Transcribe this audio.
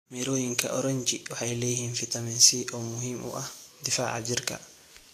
Mirooyinka oranji waxay leeyihiin fitamiin C oo muhiim u ah difaaca jirka.